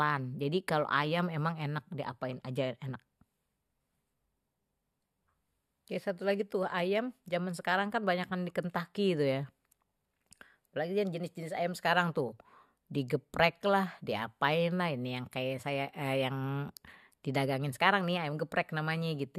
kekentalan, jadi kalau ayam emang enak diapain aja enak, ya satu lagi tuh ayam zaman sekarang kan banyakan dikentaki gitu ya apalagi jangan jenis-jenis ayam sekarang tuh digeprek lah diapain lah ini yang kayak saya yang didagangin sekarang nih ayam geprek namanye gitu